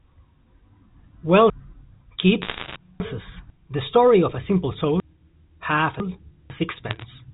Wells's "Kipps: The Story of a Simple Soul", "Half a Sixpence".